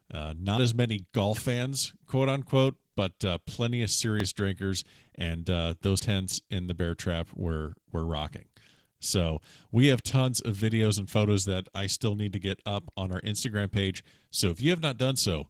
Uh, not as many golf fans, quote unquote, but uh, plenty of serious drinkers, and uh, those tents in the bear trap were were rocking. So we have tons of videos and photos that I still need to get up on our Instagram page. So if you have not done so,